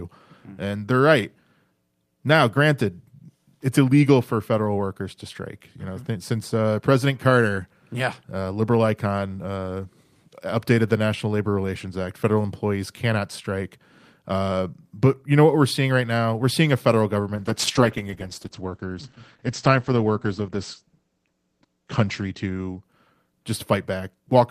mm-hmm. and they're right. Now, granted, it's illegal for federal workers to strike. You know, mm-hmm. th- since uh, President Carter, yeah, uh, liberal icon, uh, updated the National Labor Relations Act, federal employees cannot strike uh, but you know what we're seeing right now? We're seeing a federal government that's striking against its workers. Mm-hmm. It's time for the workers of this country to just fight back, walk